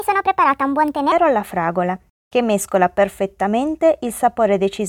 sono preparata un buon tè nero alla fragola, che mescola perfettamente il sapore deciso